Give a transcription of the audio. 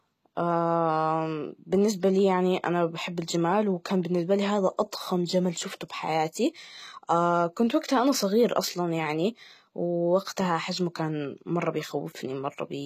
بالنسبة لي يعني, أنا بحب الجمال, وكان بالنسبة لي هذا أضخم جمل شفته بحياتي, كنت وجتها أنا صغير أصلاً يعني, ووقتها كان حجمه كان مرة بيخوفني مرة